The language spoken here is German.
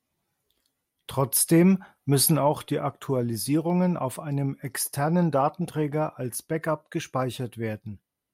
Trotzdem müssen auch die Aktualisierungen auf einem externen Datenträger als Backup gespeichert werden.